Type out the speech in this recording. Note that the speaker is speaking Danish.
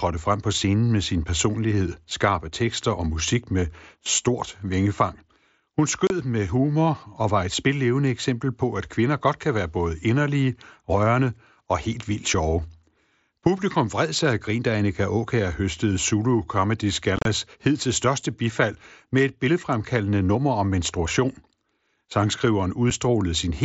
trådte frem på scenen med sin personlighed, skarpe tekster og musik med stort vingefang. Hun skød med humor og var et spillevende eksempel på, at kvinder godt kan være både inderlige, rørende og helt vildt sjove. Publikum vred sig af grin, da Annika Åkær høstede Zulu Comedy Scallas hed til største bifald med et billedfremkaldende nummer om menstruation – Sangskriveren udstrålede sin